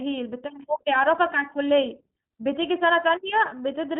بالتأهيل هو بيعرفك على الكلية بتيجي سنة تانية بتدرس